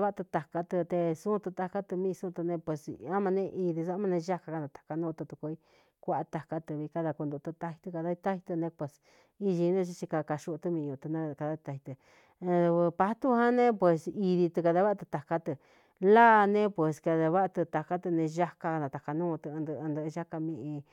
váꞌa tɨ tāká tɨ te suun tu taká tɨ mii súu tɨ ne pes áma ne idi saꞌmá ne xáka kanataka núu tɨtuko i kuaꞌa taká tɨ vi kada kuntuꞌu tɨtaji ɨ kadā itájí tɨ ne kues iñito tɨ xikaka xuꞌu tɨ́ mi ñuꞌu tɨ nkāda ítaxi tɨ dɨvɨ patú jan ne pues idi tɨ kādā váꞌa tɨ tāká tɨ láa ne pues kedā váꞌa tɨ tāká tɨ ne xáka nataka núu tɨ ɨn ntɨꞌɨ̄ ntɨ̄ꞌɨ cá ka míꞌi